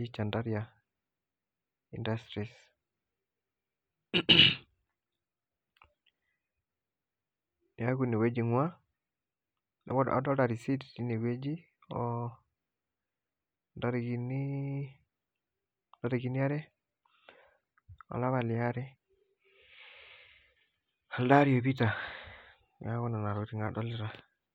chandaria industries neeku ine weuji inguaa adolita receipt tenewueji oo ntarikini are olapa liare elde ari oipita neeku Nena tokitin adolita